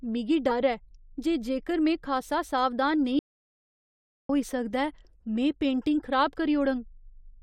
मिगी डर ऐ जे जेकर में खासा सावधान नेईं होई सकदा ऐ में पेंटिंग खराब करी ओड़ङ।